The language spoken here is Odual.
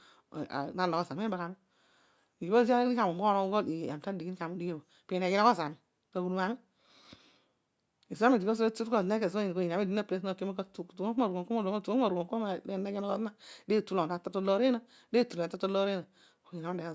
bhõ na nogho zami miibagharmi. ibhodi adighi kaami umoghon ughol ii ami tadighi ni õ pineghe inogho zami taghudum ami. Ezobho ami odi nakwa suõbhõ. oniin ami odini na peleghi zami nagdeghe kna tugh kua ma rugh kua le eneghe enogho zina. le tulan alol talõor eena. lo otulonu atol talõoreena ibhõ oniin ami